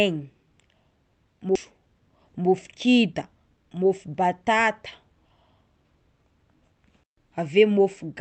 môfo môfo kida, môfo batata, aveo môfo